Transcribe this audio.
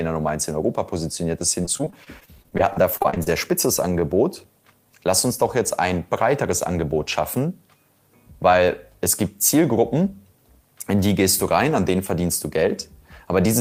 Nummer 1 in Europa positioniert ist, hinzu. Wir hatten davor ein sehr spitzes Angebot. Lass uns doch jetzt ein breiteres Angebot schaffen, weil es gibt Zielgruppen, in die gehst du rein, an denen verdienst du Geld. Aber diese